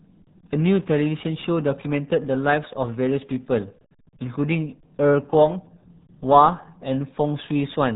a new television show documented the lives of various people including Er Kwong Wah and Fong Swee Suan